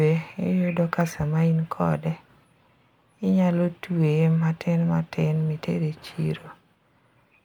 be, iyudo ka sama in kode, inyalo tweye matin matin miter e chiro